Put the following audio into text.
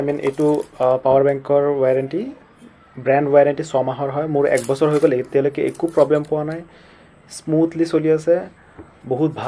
মিন এইটো পাৱাৰ বেংকৰ warranty brand warranty ছমাহৰ হয় মোৰ এক বছৰ হৈ গ'লে এতিয়ালৈকে একো প্ৰব্লেম পোৱা নাই স্মুথলি চলি আছে বহুত